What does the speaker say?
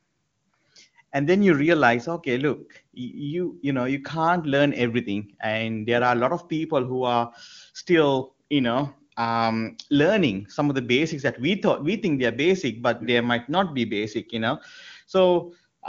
and then you realize okay look you you know you can't learn everything and there are a lot of people who are still you know um, learning some of the basics that we thought we think they're basic but they might not be basic you know so